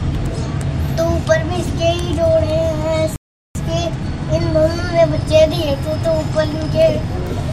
यदि हेतु तो, तो ऊपर के